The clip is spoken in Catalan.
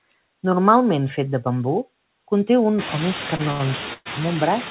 Normalment fet de bambú, conté un o més canons amb un braç